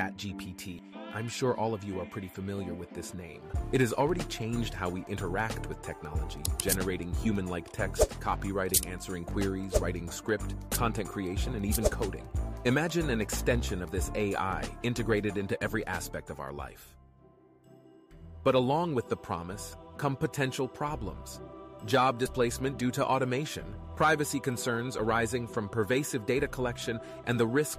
ChatGPT. I'm sure all of you are pretty familiar with this name. It has already changed how we interact with technology, generating human-like text, copywriting, answering queries, writing script, content creation, and even coding. Imagine an extension of this AI integrated into every aspect of our life. But along with the promise come potential problems job displacement due to automation, privacy concerns arising from pervasive data collection, and the risk